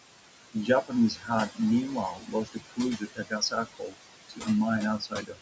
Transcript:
The Japanese had meanwhile lost the cruiser "Takasago" to a mine outside the